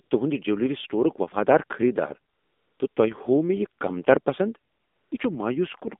تہنٛد جویلری سٹورک وفادار خریدار، تہٕ تۄہِہ ہاووہ مےٚ یم کمتر پسند؟ یہ چھ مایوس کن